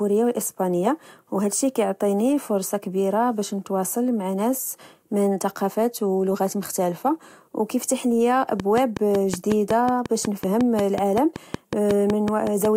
الكورية، والإسبانية، وهاد الشي كيعطيني فرص كبيرة باش نتواصل مع ناس من ثقافات ولغات مختلفة. وكتفتح لي أبواب جديدة باش نفهم العالم من